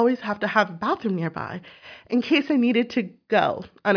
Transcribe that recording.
always have to have a bathroom nearby in case I needed to go